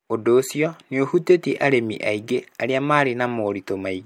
Ũndũ ũcio nĩ ũhutĩtie arĩmi aingĩ arĩa marĩ na moritũ maingĩ.